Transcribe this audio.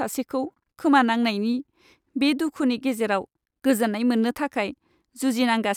सासेखौ खोमानांनायनि बे दुखुनि गेजेराव गोजोन्नाय मोन्नो थाखाय जुजिनांगासिनो।